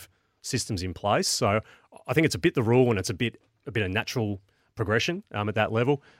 systems in place. So I think it's a bit the rule and it's a bit a bit of natural progression um, at that level.